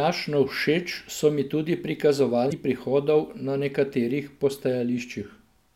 Strašno všeč so mi tudi prikazovalniki prihodov na nekaterih postajališčih.